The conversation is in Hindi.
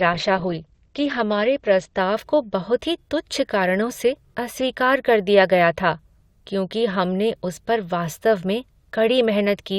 निराशा हुई कि हमारे प्रस्ताव को बहुत ही तुच्छ कारणों से अस्वीकार कर दिया गया था क्योंकि हमने उस पर वास्तव में कड़ी मेहनत की